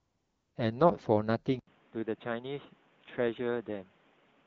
and not for nothing do the Chinese treasure them